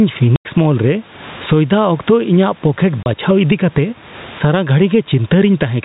Phoenix ᱢᱚᱞ ᱨᱮ ᱥᱚᱭᱫᱟ ᱚᱠᱛᱚ ᱤᱧᱟᱹᱜ ᱯᱚᱠᱮᱴ ᱵᱟᱪᱷᱟᱣ ᱤᱫᱤ ᱠᱟᱛᱮ ᱥᱟᱨᱟ ᱜᱷᱟᱹᱲᱤ ᱜᱮ ᱪᱤᱱᱛᱟᱹ ᱨᱤᱧ ᱛᱟᱦᱮᱸ